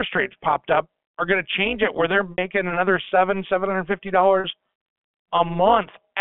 rates popped up are going to change it where they're making another seven seven hundred fifty dollars a month